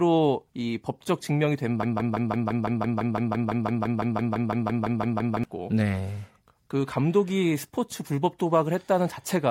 무죄로 이 법적 증명이 된 있고 네. 그 감독이 스포츠 불법 도박을 했다는 자체가